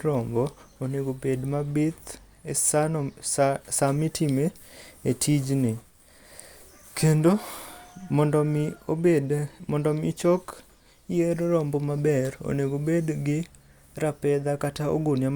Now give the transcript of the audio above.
rombo onego obed mabith e sano saa saa mitime tijni. Kendo, mondo mii obed, mondo mi chok yier rombo maber, onego obed gi rapedha kata ogunia